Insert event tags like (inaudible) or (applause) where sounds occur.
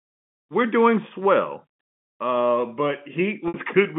We're doing swell. Uh, but he (laughs) was good